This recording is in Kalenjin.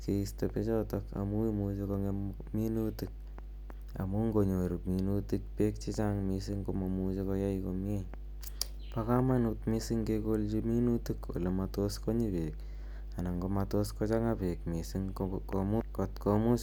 keista pechotok amj imuchi kong'em minutiik. Amu ngonyor minutiik peek che chang' missing' komamuchi koyai komye.pa kamanjt missing' kekolchi minutiik ole ma tos konyi peek anan ko matos kochang'aa peek missing' kot komuch